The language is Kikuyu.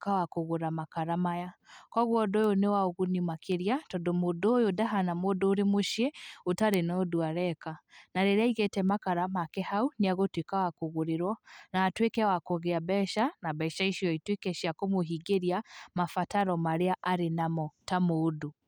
wa kũgũra makara maya. Kogwo ũndũ ũyũ nĩ wa kĩguni makĩria tondũ mũndũ ũyũ ndahana mũndũ ũrĩ mũciĩ, ũtarĩ na ũndũ areka. Na rĩrĩa aigĩte makara make hau, nĩagũtuĩka wa kũgũrĩrwo na atuĩke wa kũgĩa mbeca, na mbeca icio ituĩke cia kũmũhingĩria, mabataro marĩa arĩ namo.